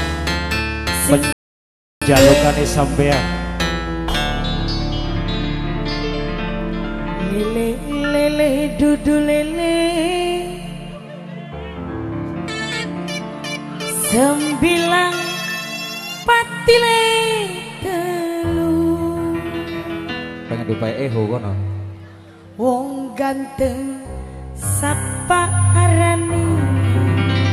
menjalukan sampean lele lele dudu lele sembilan patile telu pengen dupai eho kono wong ganteng sab